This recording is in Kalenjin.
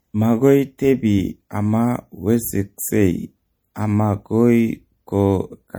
Magoi tebi ama weseskei ama goi ko